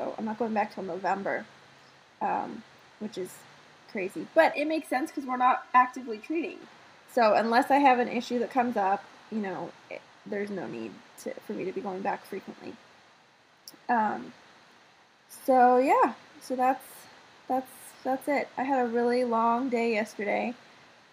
So I'm not going back till November, um, which is crazy. But it makes sense because we're not actively treating. So unless I have an issue that comes up, you know, it, there's no need to, for me to be going back frequently. Um, so yeah, so that's that's that's it. I had a really long day yesterday